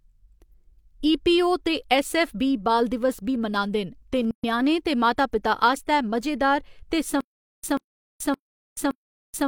ई. P. O ते S F. बी बाल दिवस बी मनांदे न ते ञ्याणें ते माता पिता आस्तै मजेदार ते